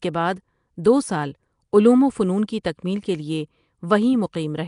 کے بعد دو سال علوم وفنون کی تکمیل کے لیے وہیں مقیم رہے